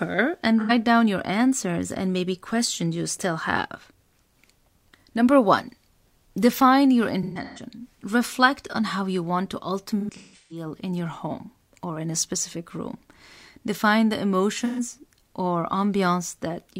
paper and write down your answers and maybe questions you still have. Number one, define your intention. Reflect on how you want to ultimately feel in your home or in a specific room. Define the emotions or ambiance that